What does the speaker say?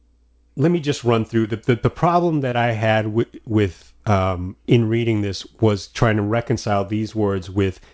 let me just run through the the, the problem that I had with, with um, in reading this was trying to reconcile these words with